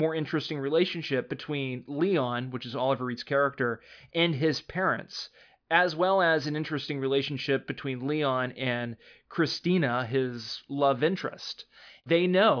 more interesting relationship between Leon, which is Oliver Reed's character, and his parents, as well as an interesting relationship between Leon and Christina, his love interest. They know